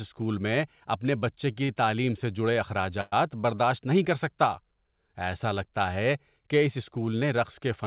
School میں اپنے بچے کی تعلیم سے جڑے اخراجات برداشت نہیں کر سکتا؟ ایسا لگتا ہے کہ اس اسکول نے رقص کے